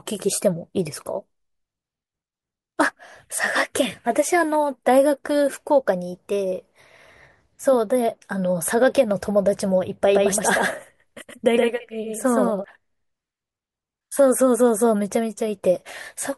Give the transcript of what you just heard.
聞きしてもいいですかあ、佐賀県。私あの、大学福岡にいて、そうで、あの、佐賀県の友達もいっぱいいました。大学に、そう。そうそうそうそう、めちゃめちゃいて。そっ